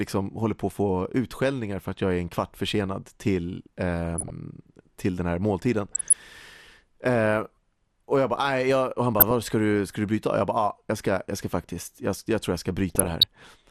liksom håller på att få utskällningar för att jag är en kvart försenad till, eh, till den här måltiden. Eh, och jag bara, nej, och han bara, ska du, ska du bryta? Och jag bara, ah, jag ska, jag ska faktiskt, jag, jag tror jag ska bryta det här.